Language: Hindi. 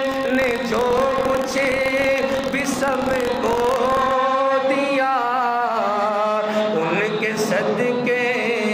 ने जो कुछ भी सब को दिया उनके सदके